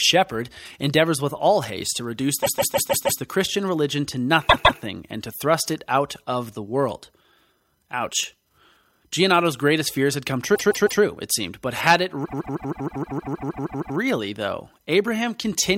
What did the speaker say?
shepherd endeavors with all haste to reduce the Christian religion to nothing and to thrust it out of the world. Ouch. Giannato's greatest fears had come true, it seemed, but had it really, though? Abraham continued.